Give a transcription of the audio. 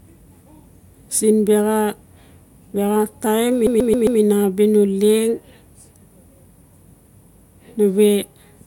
siin biaxa taim ina abia no leng nawe